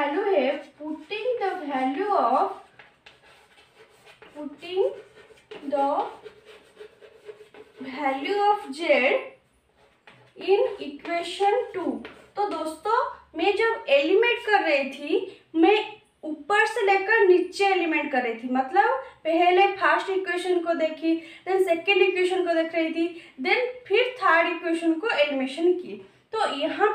value है putting the value of putting the value of z in equation two तो दोस्तों मैं जब एलिमेंट कर रही थी मैं ऊपर से लेकर नीचे एलिमेंट कर रही थी मतलब पहले फर्स्ट इक्वेशन को देखी देन सेकेंड इक्वेशन को देख रही थी देन फिर थर्ड इक्वेशन को एलिमेशन की तो यहाँ